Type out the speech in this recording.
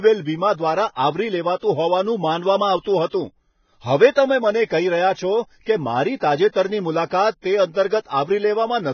વીમા દ્વારા આવરી લેવાતું હોવાનું માનવામાં આવતું હતું. હવે તમે મને કહી રહ્યા છો કે મારી તાજેતરની મુલાકાત તે અંતર્ગત આવરી લેવામાં